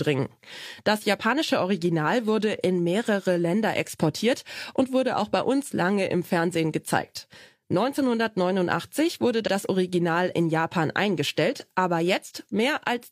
Das japanische Original wurde in mehrere Länder exportiert und wurde auch bei uns lange im Fernsehen gezeigt. 1989 wurde das Original in Japan eingestellt, aber jetzt, mehr als